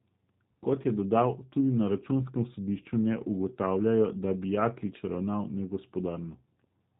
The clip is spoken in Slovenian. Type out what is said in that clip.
Kot je dodal, tudi na računskem sodišču ne ugotavljajo, da bi Jaklič ravnal negospodarno.